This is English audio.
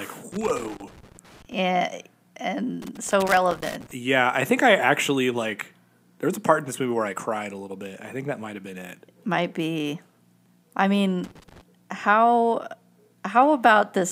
like, whoa. Yeah, and so relevant. Yeah, I think I actually like. There was a part in this movie where I cried a little bit. I think that might have been it. Might be. I mean, how how about this